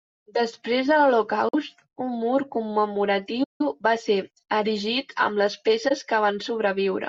Després de l'Holocaust, un mur commemoratiu va ser erigit amb les peces que van sobreviure.